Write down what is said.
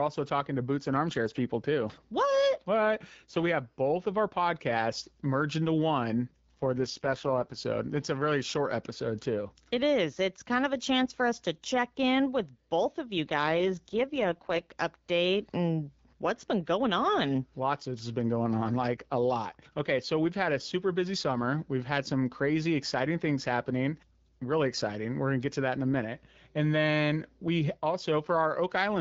also talking to Boots and Armchairs people too. What? What? So we have both of our podcasts merged into one for this special episode. It's a really short episode too. It is. It's kind of a chance for us to check in with both of you guys, give you a quick update and what's been going on? Lots of has been going on, like a lot. Okay, so we've had a super busy summer. We've had some crazy, exciting things happening. Really exciting. We're going to get to that in a minute. And then we also, for our Oak Island